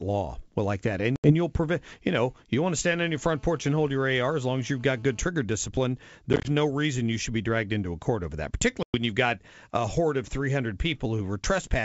law. Well, like that, and you'll prevent. You know, you want to stand on your front porch and hold your AR as long as you've got good trigger discipline. There's no reason you should be dragged into a court over that, particularly when you've got a horde of 300 people who were trespassing,